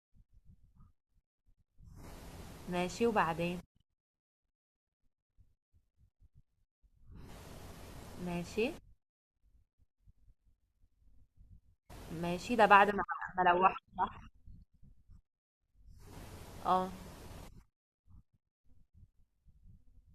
ماشي وبعدين ماشي، ماشي، ده بعد ما ما لوحت صح؟ آه،